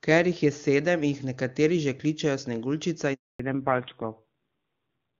Ker jih je sedem, jih nekateri že kličejo sneguljčica sedem palčkov.